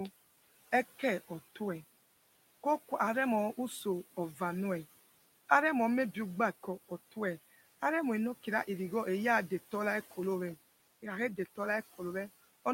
ekie otue kokuo gremokhiss olanue avemie mebi ugbako obue areminek ra irigho enadeto gikhonowe ekha khedets raikorowch